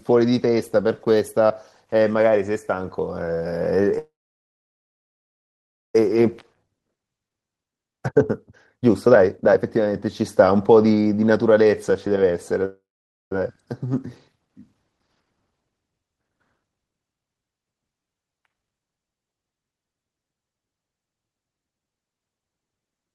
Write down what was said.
fuori di testa per questa e magari sei stanco. eh, e- e- giusto, dai, dai, effettivamente ci sta, un po' di, di naturalezza ci deve essere, dai.